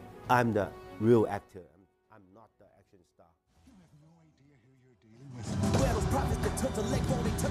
I'm the real actor. I'm, I'm not the action star. You have no idea who you're dealing with.